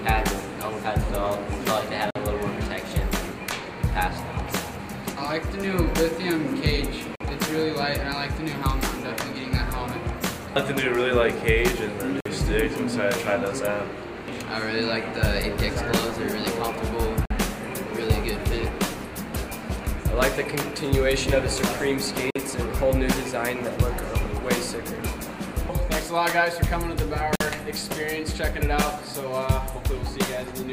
pads and elbow pads felt. felt like they had a little more protection past them. I like the new lithium cage. It's really light, and I like the new helmet. I'm definitely getting that helmet. I like the new really light cage and the new sticks. I'm excited to try those out. I really like the APX gloves. They're really comfortable. the continuation of the Supreme skates and a whole new design that look way sicker. Thanks a lot guys for coming to the Bauer Experience, checking it out. So uh, hopefully we'll see you guys in the